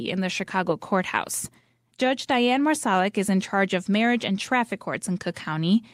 in the Chicago courthouse. Judge Diane Marsalek is in charge of marriage and traffic courts in Cook County.